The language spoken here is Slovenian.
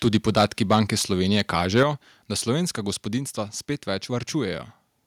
Tudi podatki Banke Slovenije kažejo, da slovenska gospodinjstva spet več varčujejo.